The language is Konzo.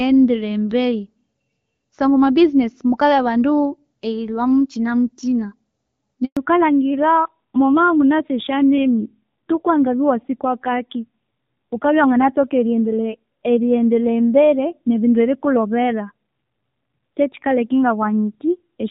iyendelembere, kusangwa omwa business mukabya abandu erilhwa muthinamuthina, neryo wukalangira mwamabya munasi esya ndimi thukuwangabya wasi kwakaki, wukabya iwanganathoka eriyendeleya embere nebindu erikulhobera kyekyikaleka ingabuwa nyithi